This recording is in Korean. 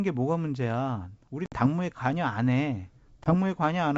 게 뭐가 문제야? 우린 당무에 관여 안 해. 당무에 관여 안